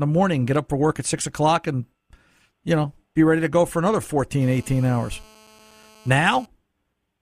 the morning, get up for work at six o'clock and, you know, be ready to go for another 14, 18 hours. Now,